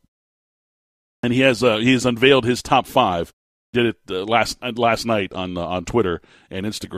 and he has uh, he has unveiled his top five. He did it uh, last uh, last night on uh, on Twitter and Instagram.